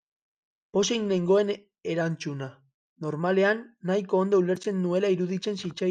Pozik nengoen erantzuna, normalean, nahiko ondo ulertzen nuela iruditzen